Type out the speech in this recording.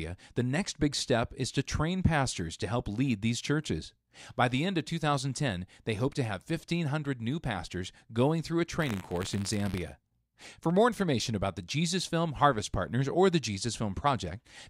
the next big step is to train pastors to help lead these churches. By the end of 2010, they hope to have 1,500 new pastors going through a training course in Zambia. For more information about the Jesus Film Harvest Partners or the Jesus Film Project,